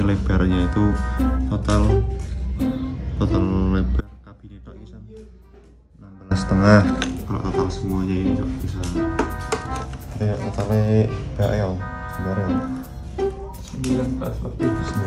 lebarnya itu total total lebar 16 setengah kalau total semuanya ini bisa ya totalnya ya ya kemarin 19 pas 19